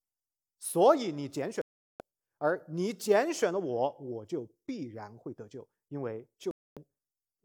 所以你拣选而你拣选了我，我就必然会得救，因为救恩